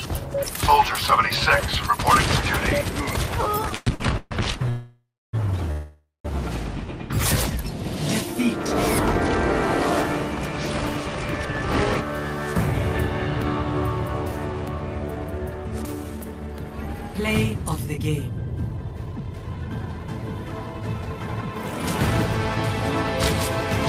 Soldier 76, reporting for duty. Defeat. play of the game.